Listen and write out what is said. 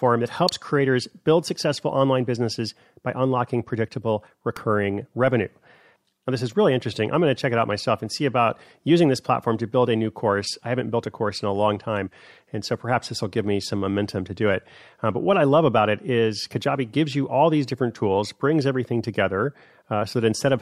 that helps creators build successful online businesses by unlocking predictable recurring revenue. Now, this is really interesting. I'm going to check it out myself and see about using this platform to build a new course. I haven't built a course in a long time. And so perhaps this will give me some momentum to do it. Uh, but what I love about it is Kajabi gives you all these different tools, brings everything together uh, so that instead of